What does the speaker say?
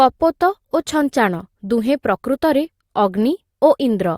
କପୋତ ଓ ଛଞ୍ଚାଣ ଦୁହେଁ ପ୍ରକୃତରେ ଅଗ୍ନି ଓ ଇନ୍ଦ୍ର ।